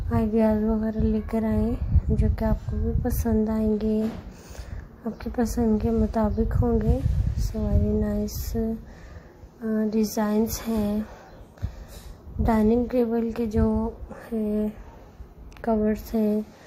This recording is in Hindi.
आइडियाज़ वगैरह लेकर आएँ जो कि आपको भी पसंद आएंगे आपकी पसंद के मुताबिक होंगे सो वेरी नाइस डिज़ाइंस हैं डाइनिंग टेबल के जो है कवर्स हैं